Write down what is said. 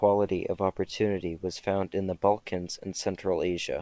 inequality of opportunity was found in the Balkans and Central Asia.